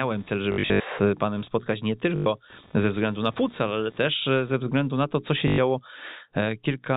miałem cel, żeby się z panem spotkać nie tylko ze względu na futsal, ale też e, ze względu na to, co się działo